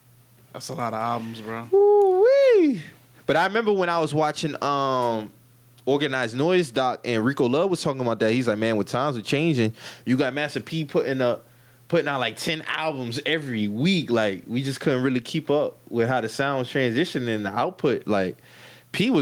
that's a lot of albums, bro. wee But I remember when I was watching um Organized Noise Doc and Rico Love was talking about that. He's like, man, with times are changing, you got Master P putting up putting out like 10 albums every week. Like we just couldn't really keep up with how the sound was transitioning and the output. Like P was